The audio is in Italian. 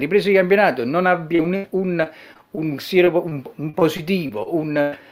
ripresa di campionato non abbia un, un, un, un positivo, un,